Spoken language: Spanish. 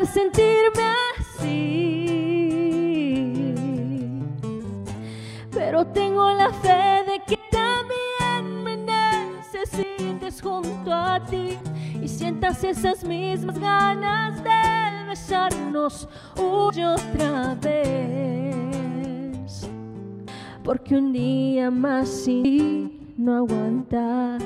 sentirme así. Pero tengo la fe de que también me necesites junto a ti y sientas esas mismas ganas de besarnos una y otra vez. Porque un día más sin ti no aguantaré.